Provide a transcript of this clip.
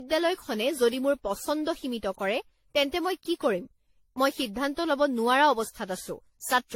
বিশ্ববিদ্যালয়খনে যদি মোৰ পচন্দ সীমিত কৰে তেন্তে মই কি কৰিম? মই সিদ্ধান্ত ল'ব নোৱৰা অৱস্থাত আছো ছাত্ৰ